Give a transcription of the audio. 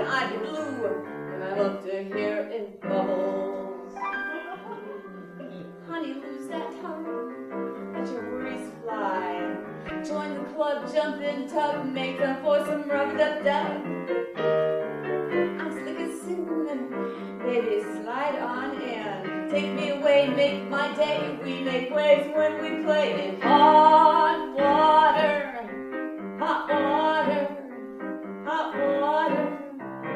can I be blue when I love to hear in bubbles? Honey, lose that tongue, let your worries fly. Join the club, jump in tub, make up for some rub-dub-dub. I'm slick as cinnamon, baby, slide on in. Take me away, make my day. We make waves when we play it hard.